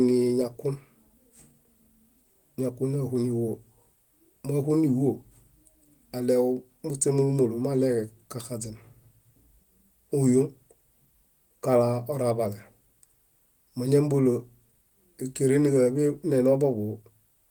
niyakun, yakun náhui níɦuo mañahui níɦuo, aleġu muśemulu kaxaźenaleeġe. Oyom kalaa oraḃale. Mañambolo ékeren nelaami boḃuhuu,